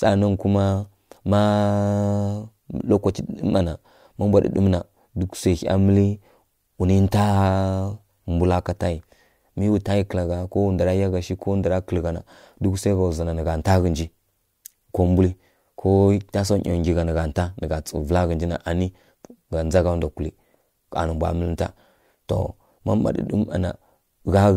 Saˈa nan kuma mma na na má mbwa ɗǝɗǝmǝ na dukǝ swai hya mǝlǝ ghǝnǝ mbula ká tayi mi wa tayi kǝla gha ko ndwara yá shi ko ndwara kǝlǝ gha na duk swai gha ndzwa na nǝ gh nta ghǝnji ko mbulǝ ko tasawa nyaw ngyi gha na nǝ gha nta ghǝnji na tsǝw vǝla ghǝnji na anǝ pana ndza gha ndwa kulǝ to ƙha nǝ mbwa mǝlǝnta. To má mbwa ɗǝɗǝm mma na ghá